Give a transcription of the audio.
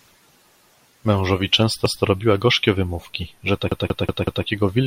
"Mężowi często robiła gorzkie wymówki, że takiego wilka